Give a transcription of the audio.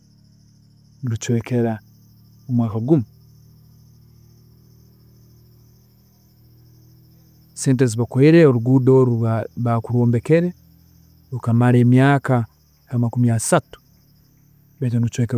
nirucweekera mumwaaka gumu, sente ezibakuhaire oruguudo oru- oru baakurwombekere rukamara emyaaka nka makumi asatu, baitu nirucweekera